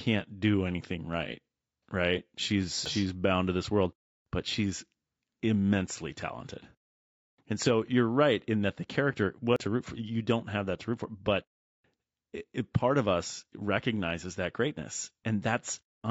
can't do anything right. Right? She's she's bound to this world, but she's immensely talented. And so you're right in that the character, what to root for? You don't have that to root for, but it, it, part of us recognizes that greatness. And that's